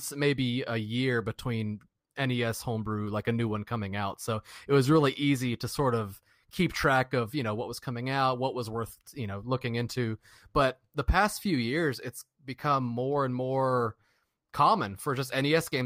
maybe a year between NES homebrew, like a new one coming out. So it was really easy to sort of keep track of you know what was coming out what was worth you know looking into but the past few years it's become more and more common for just NES games